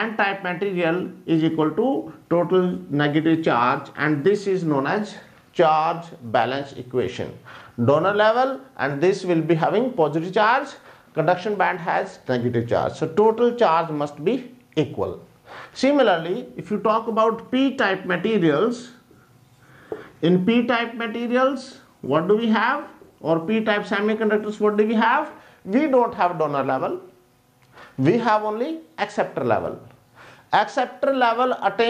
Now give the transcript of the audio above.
n-type material is equal to total negative charge and this is known as charge balance equation. Donor level and this will be having positive charge, conduction band has negative charge. So total charge must be equal. Similarly, if you talk about p-type materials, in p-type materials, what do we have? Or p-type semiconductors, what do we have? We don't have donor level. We have only acceptor level. Acceptor level attains